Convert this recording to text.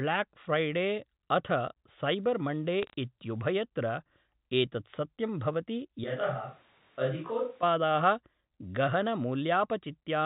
block Friday अथ Cyber Monday इत्युभयत्र एतत् सत्यं भवति यतः अधिकोत्पादाः गहनमूल्यापचित्यां